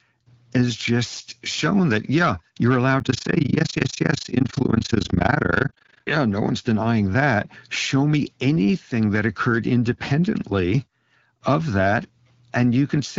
has just shown that, yeah, you're allowed to say, yes, yes, yes, influences matter. Yeah, no one's denying that. Show me anything that occurred independently of that. And you can say